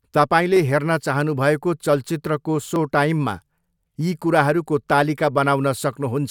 तपाईँले हेर्न चाहनुभएको चलचित्रको सोटाइममा यी कुराहरूको तालिका बनाउन सक्नुहुन्छ।